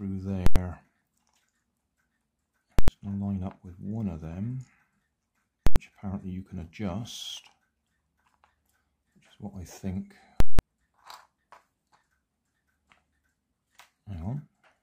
there. It's going to line up with one of them which apparently you can adjust, which is what I think. Hang on,